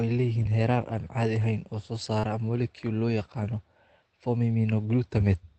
ay leeyihiin heerar aan caadi ahayn oo sare oo ah molecule loo yaqaan formiminoglutamate